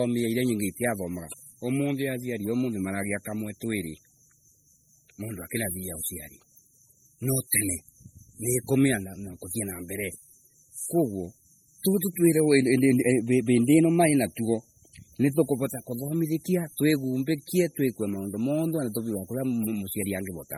kuthomithia Iria nyingi itiathomaga. Umuthi aciari a umuthi maragia kamwe twiri, mundu akinathiria uciari. Tene ni ikumi and- a kuthii na mbere. Koguo toto twiri twitwivindi iro mai natuo nitukuvota kuthomithakia twigumbike, twike maundu mothe wona turirwe wa kuria muciari angivota.